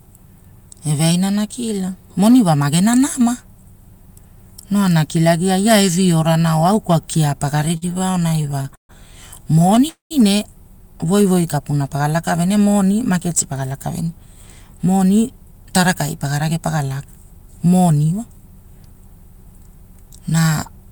eveaina ana kila, moni wa magena nama. Noo ana kilagia ia eviorana oo au kia paga ririwa wa. Moni ne, woiwoi kapuna paga laka venia, moni maaketi paga laka venia, moni tarakai paga rage paga laka, moni. Na